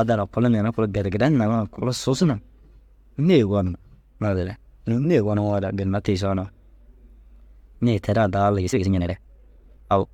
laada na kulo neere luko geregeren nag na kulo suus na nêe gon na naazire. Inuu nêe goniŋoore ginna tiisoo na nêe te raa daa Allai yêsire gisu ñeneere au